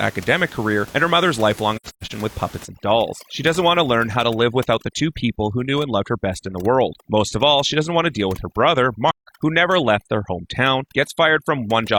academic career and her mother's lifelong obsession with puppets and dolls. She doesn't want to learn how to live without the two people who knew and loved her best in the world. Most of all, she doesn't want to deal with her brother, Mark, who never left their hometown, gets fired from one job